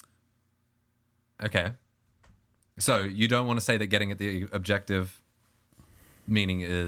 Okay. So you don't want to say that getting at the objective meaning